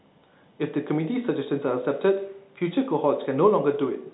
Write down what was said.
if the committee's suggestions are accepted future cohorts can no longer do IT